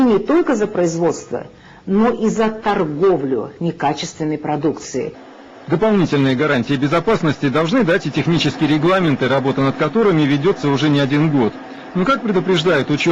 не только за производство, но и за торговлю некачественной продукцией. Дополнительные гарантии безопасности должны дать и технические регламенты, работа над которыми ведется уже не один год. Но, ну, как предупреждают